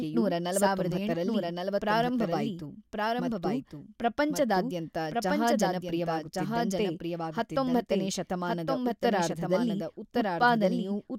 ಸಾವಿರದ ಎಂಟುನೂರ ನಲವತ್ತೊಂಬತ್ತರಲ್ಲಿ ಪ್ರಾರಂಭವಾಯಿತು ಮತ್ತು ಪ್ರಪಂಚದಾದ್ಯಂತ ಚಹಾ ಜನಪ್ರಿಯವಾಗುತ್ತಿದಂತೆ ಹತ್ತೊಂಬತ್ತನೇ ಶತಮಾನದ ಉತ್ತರಾರ್ಧದಲ್ಲಿ